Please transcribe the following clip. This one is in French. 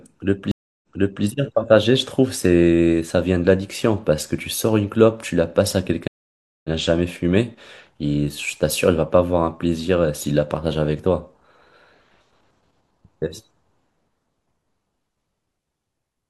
le plaisir partagé, je trouve, c'est, ça vient de l'addiction parce que tu sors une clope, tu la passes à quelqu'un n'a jamais fumé et je t'assure, il va pas avoir un plaisir euh, s'il la partage avec toi. Yes.